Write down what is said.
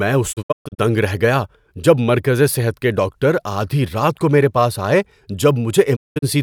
اس وقت دنگ رہ گیا جب مرکزِ صحت کے ڈاکٹر آدھی رات کو میرے پاس آئے جب مجھے ایمرجنسی